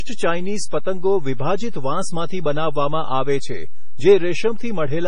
Chinese પતંગો વિભાજિત વાંસમાંથી બનાવવામાં આવે છે, જે રેશમથી મઢેલા